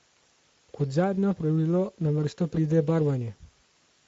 Kot zadnje opravilo na vrsto pride barvanje.